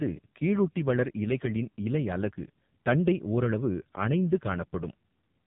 கீழொட்டிவளர் இலைகளின் இலையலகு தண்டை ஓரளவு அணைந்து காணப்படும்.